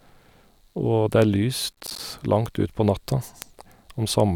Og det er lyst langt utpå natta om sommeren.